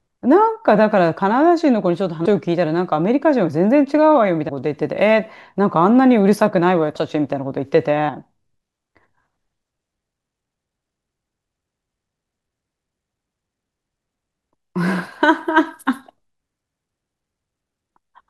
なんかだからカナダ人の子にちょっと話を聞いたら、なんかアメリカ人は全然違うわよみたこと言ってて、えーなんかあんなにうるさくないわよ、たちみたいなこと言ってて。